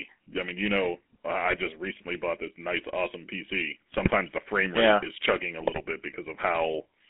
I mean, you know, I just recently bought this nice, awesome PC. Sometimes the frame rate yeah. is chugging a little bit because of how.